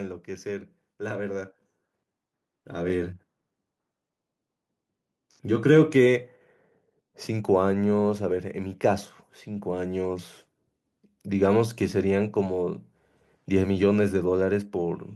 enloquecer, la verdad. A ver, yo creo que Cinco años, a ver, en mi caso, cinco años, digamos que serían como 10 millones de dólares por,